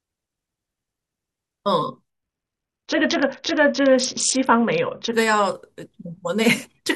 嗯，这个这个这个这个西西方没有，这个要呃国内 这